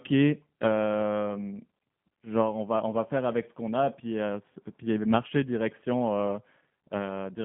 genre on va on va faire avec ce qu'on a puis euh, puis marcher direction euh, euh,